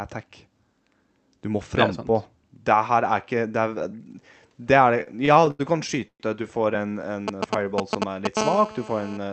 attack. Du må frampå. Det her er ikke det er, det er, ja, du kan skyte. Du får en, en, fireball som er litt svak, du får en eh,